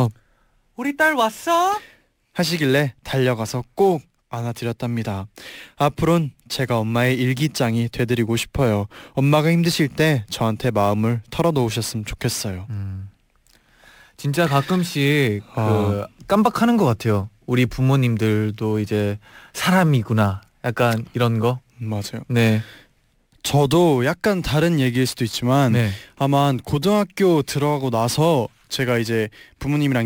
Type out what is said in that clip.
우리 딸 왔어? 하시길래 달려가서 꼭 안아드렸답니다. 앞으론 제가 엄마의 일기장이 되드리고 싶어요. 엄마가 힘드실 때 저한테 마음을 털어놓으셨으면 좋겠어요. 음. 진짜 가끔씩 어. 그깜빡하는것 같아요. 우리 부모님들도 이제 사람이구나 약간 이런 거 맞아요. 네. 저도 약간 다른 얘기일 수도 있지만 네. 아마 고등학교 들어가고 나서 제가 이제 부모님이랑